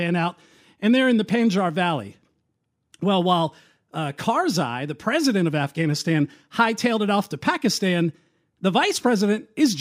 out, and they're in the Panjshir Valley. Well, while uh, Karzai, the president of Afghanistan, hightailed it off to Pakistan, the vice president is